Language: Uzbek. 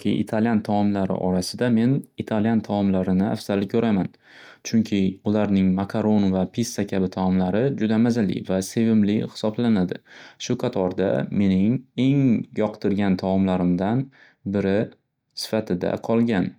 Italyan taomlari orasida men Italyan taomlarini afzal ko'raman. Chunki ularning makaro'ni va pizza kabi taomlari juda mazali va sevimli hisoblanadi. Shu qatorda mening eng yoqtirgan taomlarimdan sifatida qolgan.